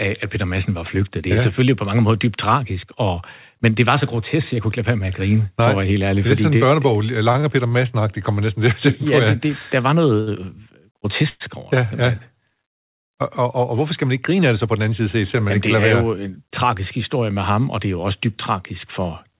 af, at Peter Madsen var flygtet. Det er ja. selvfølgelig på mange måder dybt tragisk, og, men det var så grotesk, at jeg kunne klappe med at grine, Nej, for at helt ærlig. Det er lidt sådan en børnebog, Lange Peter madsen agtigt kommer næsten til at tænke ja, på. Ja, det, det, der var noget grotesk over ja, det. Ja. Og, og, og hvorfor skal man ikke grine af det så på den anden side, selvom man Jamen, ikke det er jo en tragisk historie med ham, og det er jo også dybt tragisk for